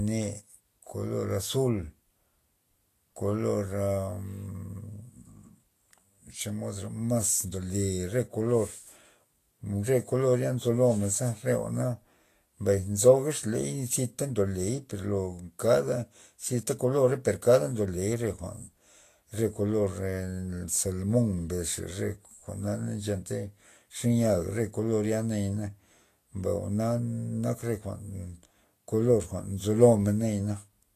nane' kolor azul kolor xomodra mas ndole re kolor re kolor ya nzolomen za re jwa'na mbay nzo zita ndoley lo kada zi ta kolora per kada ndoley re jwa'n re kolor aa salmon mbesxa re kolor na nchenta xe nya re kolor nayana, mbay jwa'na nak re jwa'n kolor jwa'n nzolomen nayana,